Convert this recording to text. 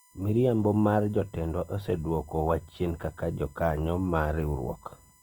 miriambo amr jotendwa osedwoko wa chien kaka joka yo mar riwruok